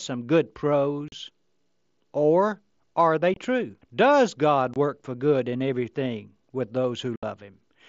some good prose? Or are they true? Does God work for good in everything with those who love Him?